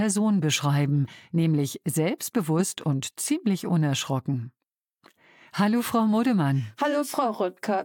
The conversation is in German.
Person beschreiben, nämlich selbstbewusst und ziemlich unerschrocken. Hallo, Frau Modemann. Hallo, Frau Röttger.